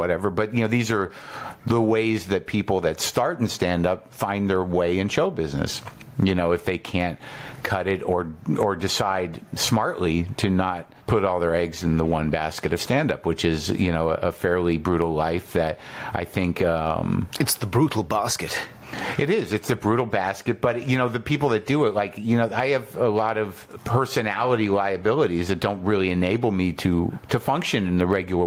whatever. But you know, these are the ways that people that start in stand up find their way in show business. You know, if they can't cut it or or decide smartly to not put all their eggs in the one basket of stand up, which is, you know, a fairly brutal life that I think um, it's the brutal basket. It is. It's a brutal basket, but you know the people that do it. Like you know, I have a lot of personality liabilities that don't really enable me to to function in the regular